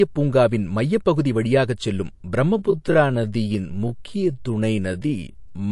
பூங்காவின் மையப்பகுதி வழியாகச் செல்லும் பிரம்மபுத்திரா நதியின் முக்கிய துணை நதி